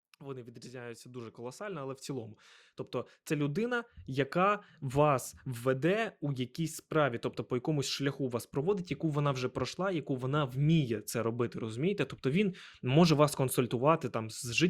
Вони відрізняються дуже колосально, але в цілому. Тобто, це людина, яка вас введе у якійсь справі, тобто по якомусь шляху вас проводить, яку вона вже пройшла, яку вона вміє це робити, розумієте? Тобто він може вас консультувати там з